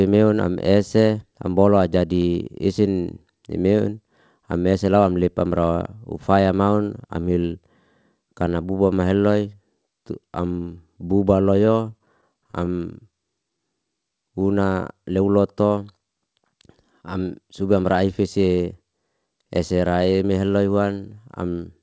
meun, am ese, am bolu jadi esin meun, am eselaw, am lip amra ufaya maun, am hil kana buba mahehelloy, tu am bubaloyo, am una leoloto, am suba amraifi se ese rai meheloiwan, am